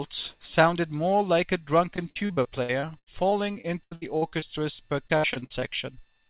waltz, sounded more like a drunken tuba player falling into the orchestra's percussion section.